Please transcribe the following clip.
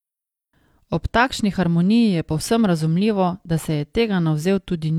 Ob takšni harmoniji je povsem razumljivo, da se je tega navzel tudi